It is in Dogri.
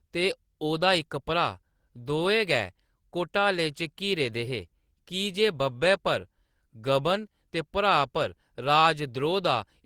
ते ओह्‌‌‌दा इक भ्राऽ, दोऐ गै घोटाले च घिरे दे हे की जे बब्बै पर गबन ते भ्राऽ पर राजद्रोह् दा